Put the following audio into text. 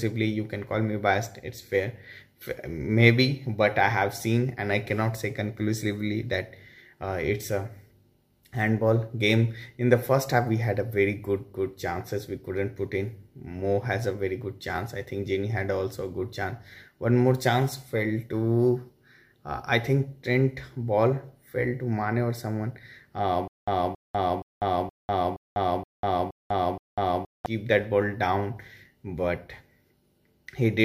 You can call me biased, it's fair, maybe, but I have seen and I cannot say conclusively that uh, it's a handball game. In the first half, we had a very good, good chances. We couldn't put in. Mo has a very good chance. I think Gini had also a good chance. One more chance fell to, uh, I think Trent ball fell to Mane or someone uh, keep that ball down but he did